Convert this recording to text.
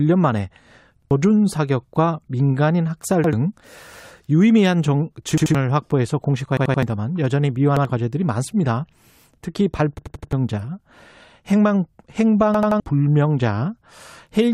1년 만에 조준 사격과 민간인 학살 등 유의미한 정, 증언을 확보해서 공식화했습니다만 여전히 미완의 과제들이 많습니다. 특히 발포 명령자, 행방, 행방불명자,